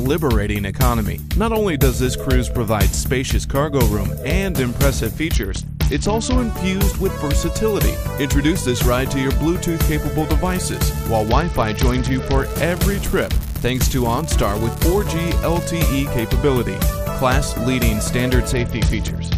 liberating economy. Not only does this Cruze provide spacious cargo room and impressive features, it's also infused with versatility. Introduce this ride to your Bluetooth capable devices, while Wi Fi joins you for every trip thanks to OnStar with 4G LTE capability. Class leading standard safety features,